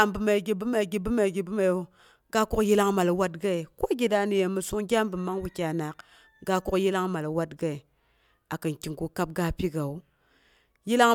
bəoməi, gi bəomai ga kuk yillangmal watgaya ko gi da an'ye məssong gya bəom man wukyai naak ga kuk yillangmal watgaye akai kigu ga pigawu. Yillangmal